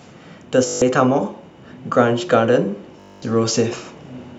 The Seletar Mall Grange Garden Rosyth